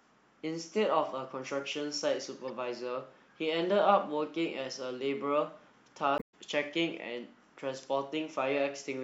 instead of a construction site supervisor he ended up working as a labourer tasked checking and transporting fire